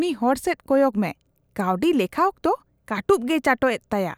ᱩᱱᱤ ᱦᱚᱲᱥᱮᱪ ᱠᱚᱭᱚᱜ ᱢᱮ ᱾ ᱠᱟᱹᱣᱰᱤ ᱞᱮᱠᱷᱟ ᱚᱠᱛᱚ ᱠᱟᱹᱴᱩᱵ ᱜᱮᱭ ᱪᱟᱴᱚᱜ ᱮᱫ ᱛᱟᱭᱟ ᱾